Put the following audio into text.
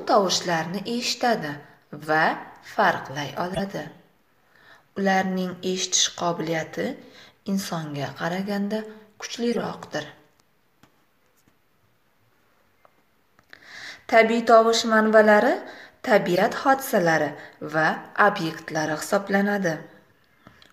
tovushlarni eshitadi va farqlay oladi ularning eshitish qobiliyati insonga qaraganda kuchliroqdir tabiiy tovush manbalari tabiat hodisalari va obyektlari hisoblanadi